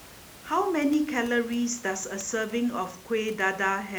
how many calories does a serving of kueh dadar